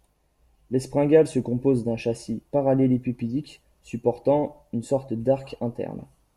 L'espringale se compose d'un châssis parallélépipédique, supportant une sorte d’arc interne.